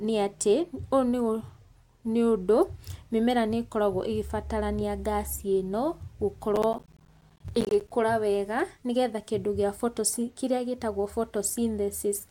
ni atĩ, ũũ nĩũndũ mĩmera nĩkoragwo ĩkĩbatarania ngaci ĩno gũkorwo ĩgĩkũra wega, nĩgetha kĩndũ kia, kĩrĩa gĩtaagwo photosynthesis